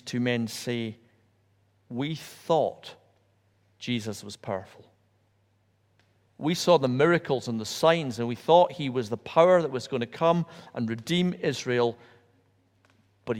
two men say, We thought Jesus was powerful. We saw the miracles and the signs, and we thought he was the power that was going to come and redeem Israel but